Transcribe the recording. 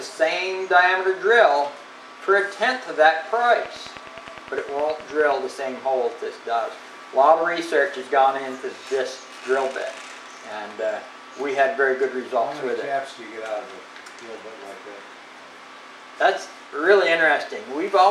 same diameter drill for a tenth of that price. But it won't drill the same holes this does. A lot of research has gone into this drill bit. And uh, we had very good results with it. How many taps do you get out of a drill bit like that? That's really interesting. We've